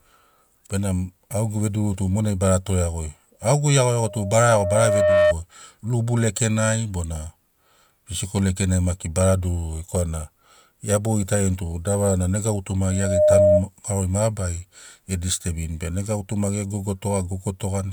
benamo auḡegu veduru to monai bara toreaḡoi. Au ḡegu iaḡoiaḡo tu bara iaḡo bara veduruḡoi lubu rekenai bona fisikol lekenai maki bara dururiḡoi korana ḡia buḡitarini tu davara na nega ḡutuma ḡia ḡeri tanu ḡarori mabarari e distebirini be nega ḡutuma ḡegogo toḡa gogotoḡani.